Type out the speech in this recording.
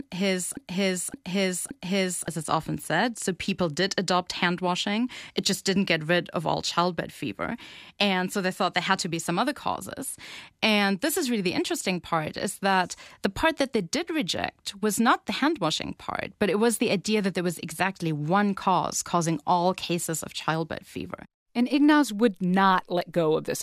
as it's often said, so people did adopt hand washing. It just didn't get rid of all childbed fever. And so they thought there had to be some other causes. And this is really the interesting part is that the part that they did reject was not the hand washing part, but it was the idea that there was exactly one cause causing all cases of childbed fever. And Ignaz would not let go of this